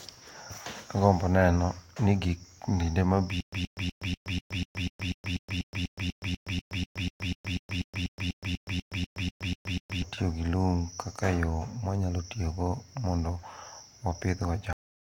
Agombo neno ni kinde mabiro kwatiyo gi lum kaka yo mwanyalo tiyogo mondo wapidhgo